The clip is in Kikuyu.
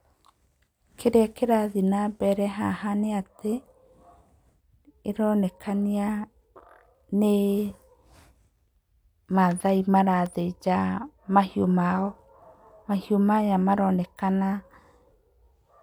Kĩrĩa kĩrathiĩ na mbere haha nĩ atĩ, ĩronekania nĩ mathai marathĩnja mahiũ mao. Mahiũ maya maronekana